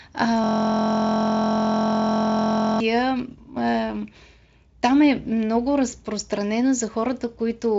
Ам, Шотландия е, там е много разпространено за хората, които